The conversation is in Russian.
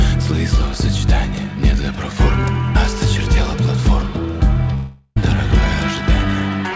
Злые словосочетания не для проформы Осточертела а платформа дорогое ожидание